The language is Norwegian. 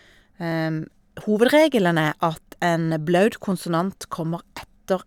Hovedregelen er at en blaut konsonant kommer etter